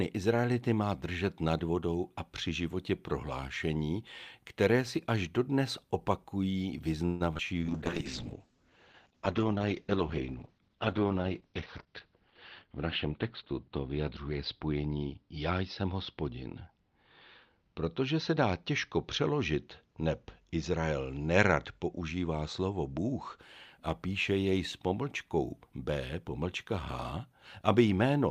Izraelity má držet nad vodou a při životě prohlášení, které si až dodnes opakují vyznavači judaismu. Adonai Eloheinu, Adonai Echad. V našem textu to vyjadřuje spojení Já jsem hospodin. Protože se dá těžko přeložit, neb Izrael nerad používá slovo Bůh a píše jej s pomlčkou B, pomlčka H, aby jméno,